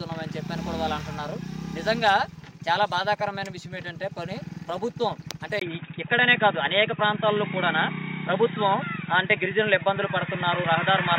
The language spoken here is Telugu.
అవుతున్నామని చెప్పాను కూడా వాళ్ళు అంటున్నారు నిజంగా చాలా బాధాకరమైన విషయం ఏంటంటే పని ప్రభుత్వం అంటే ఇక్కడనే కాదు అనేక ప్రాంతాల్లో కూడా ప్రభుత్వం అంటే గిరిజనులు ఇబ్బందులు పడుతున్నారు రహదారు